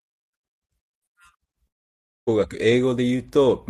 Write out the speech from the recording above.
工学、英語で言うと、